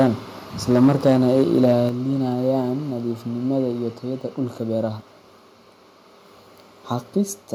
isla markaana ay ilaalinayaan nadiifnimada iyo tayada dhulka beeraha. Xaaqista